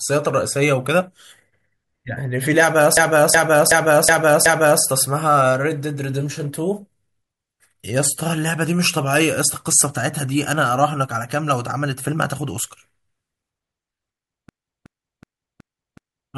الرئيسيه وكده يعني في لعبه يا اسطى اسمها Red Dead Redemption 2 يا اسطى اللعبه دي مش طبيعيه يا اسطى القصه بتاعتها دي انا اراهنك على كام لو اتعملت فيلم هتاخد اوسكار اه